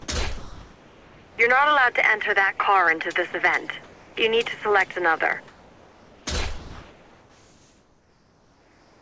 to this event. You need to select another.